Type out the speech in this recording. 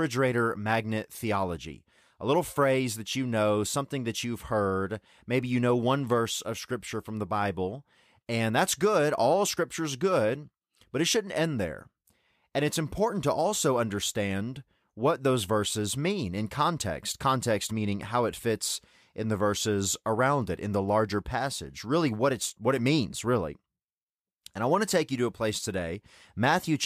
refrigerator magnet theology a little phrase that you know, something that you've heard. Maybe you know one verse of scripture from the Bible, and that's good. All scripture's good, but it shouldn't end there. And it's important to also understand what those verses mean in context. Context meaning how it fits in the verses around it in the larger passage. Really what it's what it means, really. And I want to take you to a place today, Matthew